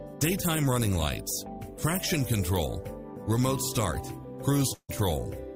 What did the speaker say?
daytime running lights, traction control, remote start, cruise control,